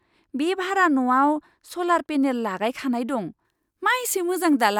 बे भारा न'आव स'लार पेनेल लागायखानाय दं! मा एसे मोजां